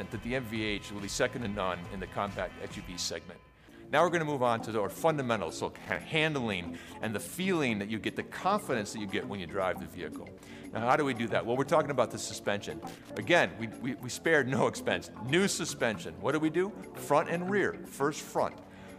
that the NVH will be second to none in the compact SUV segment. Now we're going to move on to our fundamentals, so kind of handling and the feeling that you get, the confidence that you get when you drive the vehicle. Now, how do we do that? Well, we're talking about the suspension. Again, we, we, we spared no expense. New suspension. What do we do? Front and rear. First front.